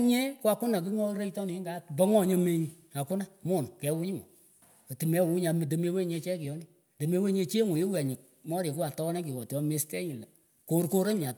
kwa kunah kigh nyush roktoh nyinyin kat poh ngoh nyih amenyih akunah monah ke wonyih ngoh atimeunyih nyah tahmewenyeh cheng kyonih mewenyeh chenguh iwonyih morikuh atonah awohtehmestenyihleh korkoronyih